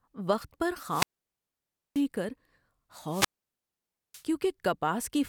وقت پر خام کر کیونکہ کپاس کی